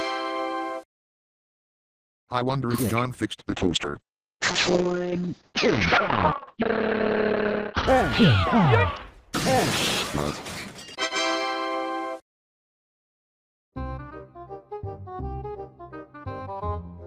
I wonder if Jon fixed the toaster. Catwing. Yeah.